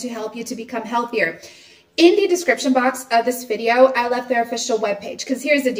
to help you to become healthier. In the description box of this video, I left their official webpage because here's the deal